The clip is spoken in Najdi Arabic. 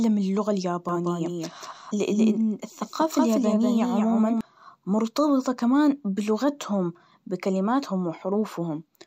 اللغة اليابانية, لإن الثقافة اليابانية عموماً مرتبطة كمان بلغتهم, بكلماتهم وحروفهم,